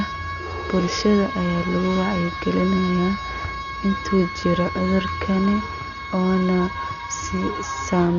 bulshaada aya lagu wacya galinaya intu jiro cudhurkani ona si samen